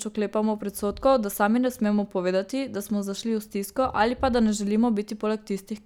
oklepamo predsodkov, da sami ne smemo povedati, da smo zašli v stisko, ali pa, da ne želimo biti poleg tistih,